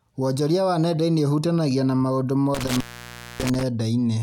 Wonjoria wa nenda-inĩ ũhutanagia na maũndũ mothe nenda-inĩ